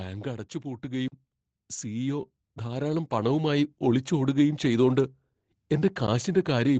Bank അടച്ചുപൂട്ടുകയും CEO. ധാരാളം പണവുമായി ഒളിച്ചോടുകയും ചെയ്തോണ്ട് എന്റെ കാശിന്റെ കാര്യം